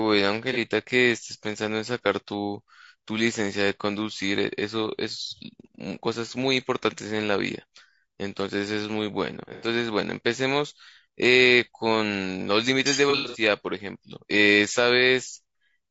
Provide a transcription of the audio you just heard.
bueno, Angelita, que estés pensando en sacar tu, tu licencia de conducir. e- Eso es mm, cosas muy importantes en la vida. Entonces es muy bueno. Entonces, bueno, empecemos eh, con los límites de velocidad, por ejemplo. Eh, ¿sabes